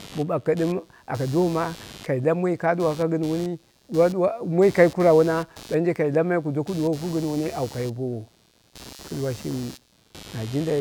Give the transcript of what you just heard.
ba baghke ɗɨm kai lau moi ka ɗuwoka gɨn wuni kɨduwa moi kai kura wuno, kai lammai bita ku ɗuwoku gɨn wun au kayo boowo. Kɨduwa shimi na jindai